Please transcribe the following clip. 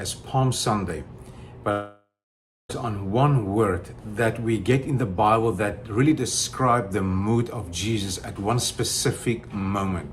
as Palm Sunday. But on one word that we get in the Bible that really describes the mood of Jesus at one specific moment.